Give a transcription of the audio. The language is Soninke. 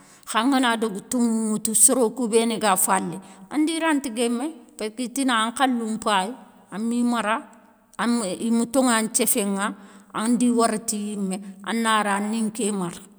kha angana daga toŋou ŋoutou soro kou béni ga falé andi ranta guémé, péskitina an khalou npayi, ami mara, ami, ima toŋa nthiéféŋa, andi wara ti yimé ana ri ani nké mara,